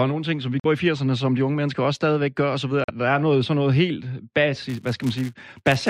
er nogle ting, som vi gjorde i 80'erne, som de unge mennesker også stadigvæk gør, og så videre. Der er noget, sådan noget helt basis, hvad skal man sige,